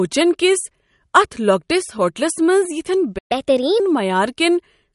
کوچین کس اتھ لۄکٹس ہوٹلس منٛز یتھین بٮ۪ہتٔریٖن معیار كین